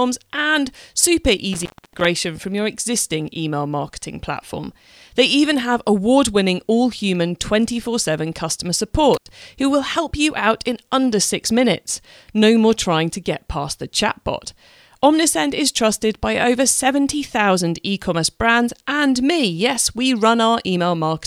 and super easy migration from your existing email marketing platform. They even have award winning all human 24 7 customer support who will help you out in under six minutes. No more trying to get past the chatbot. Omnisend is trusted by over 70,000 e commerce brands and me. Yes, we run our email marketing